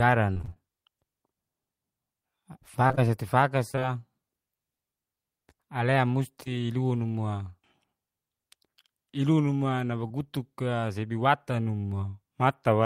garan'a fagasete fagasa, alea musti luwunumua iluluma nabagutuk'a sebi watanum'a mat'awara.